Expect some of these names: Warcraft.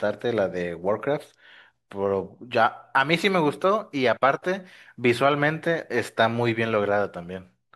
gustarte, la de Warcraft, pero ya a mí sí me gustó y aparte, visualmente está muy bien lograda también.